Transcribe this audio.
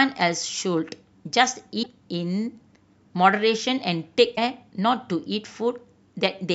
else should just eat in moderation and take care not to eat food that they